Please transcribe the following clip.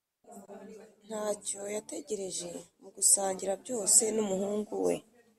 ntacyo yategereje mu gusangira byose n’umuhungu we.